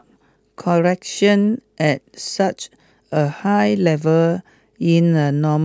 correction at such a high level in a normal